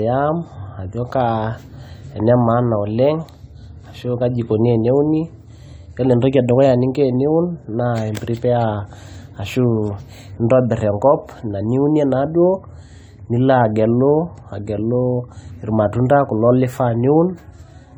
yams ajo kaa ene maana oleng ashu kaji eikoni teneuni. Ore entoki e dukuya teniun naa i prepare ashu intobirr enkop ina niunie naaduo, nilo agelu, agelu ilmatunda kulo lifaa niun.